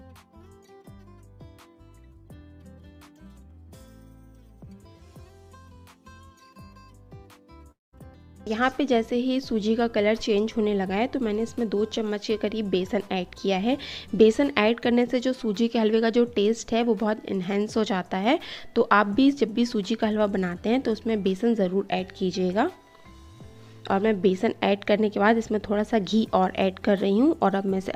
यहाँ पे जैसे ही सूजी का कलर चेंज होने लगा है तो मैंने इसमें दो चम्मच के करीब बेसन ऐड किया है बेसन ऐड करने से जो सूजी के हलवे का जो टेस्ट है वो बहुत इन्हेंस हो जाता है तो आप भी जब भी सूजी का हलवा बनाते हैं तो उसमें बेसन ज़रूर ऐड कीजिएगा और मैं बेसन ऐड करने के बाद इसमें थोड़ा सा घी और ऐड कर रही हूँ और अब मैं इसे